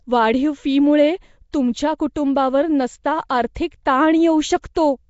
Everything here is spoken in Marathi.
वाढीव फीमुळे तुमच्या कुटुंबावर नसता आर्थिक ताण येऊ शकतो.